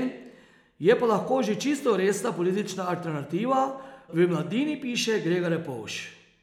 je pa lahko že čisto resna politična alternativa, v Mladini piše Grega Repovž.